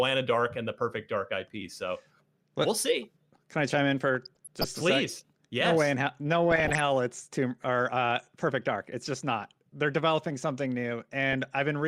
Joanna Dark and the Perfect Dark IP. So Let, we'll see. Can I chime in for just please? Sec? Yes. No way in hell. No way in hell. It's tomb or uh, Perfect Dark. It's just not they're developing something new and i've been